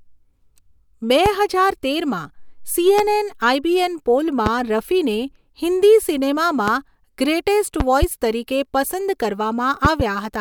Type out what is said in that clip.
બે હજાર તેરમાં, સીએનએન આઇબીએન પોલમાં રફીને હિન્દી સિનેમામાં ગ્રેટેસ્ટ વોઈસ તરીકે પસંદ કરવામાં આવ્યા હતા.